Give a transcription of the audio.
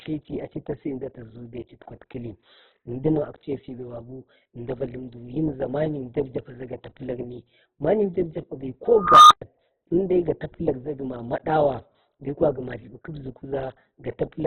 batlechi achi tasi əmda ta ʒuwu dachi ətkwatkəli, ʒndəno akchiyau fi babu əmda va jləmudu yim ʒək manyən japjapa ʒə gataplakchi, manyəm japjapa be ko indai gataplak ʒa gəna madawa jləbu kəbʒuku ʒa gataplak